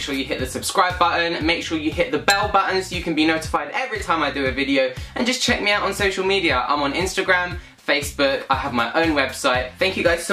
sure you hit the subscribe button, make sure you hit the bell button so you can be notified every time I do a video, and just check me out on social media. I'm on Instagram, Facebook, I have my own website. Thank you guys so